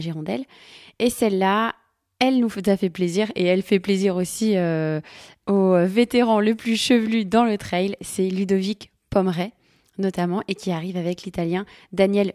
Girondel. Et celle-là, elle nous a fait plaisir et elle fait plaisir aussi au vétéran le plus chevelu dans le trail, c'est Ludovic Pommeret notamment et qui arrive avec l'italien Daniel